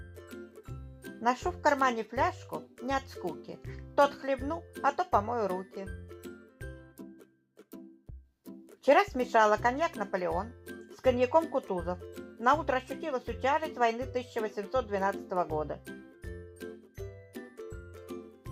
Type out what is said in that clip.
Ношу в кармане фляжку не от скуки. Тот хлебну, а то помою руки. Вчера смешала коньяк «Наполеон» с коньяком «Кутузов». На утро ощутила всю тяжесть войны 1812 года.